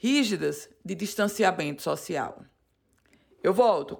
rígidas de distanciamento social. Eu volto